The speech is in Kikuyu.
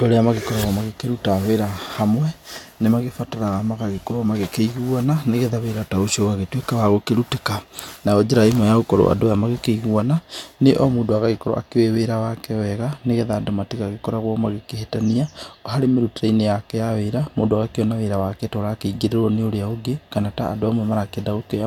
arĩa magĩkoragwo makĩruta wĩra hamwe, nĩmagĩbataraga magagĩkorwo makĩiguana, nĩgetha wĩra ta ũcio ũgatuĩka wa kũrutĩka. Nayo njĩra ĩmwe ya gũkorwo andũ aya makĩiguana, nĩ o mũndũ agagĩkorwo akĩũwĩ wĩra wake wega, nĩgetha andũ matigakorwo makĩhĩtania. Harĩ mĩrutĩre-inĩ yake ya wĩra, mũndũ agakĩona wĩra wake ta ũraingĩrĩrwo nĩ ũrĩa ũngĩ, kana ta andũ amwe marenda kuoya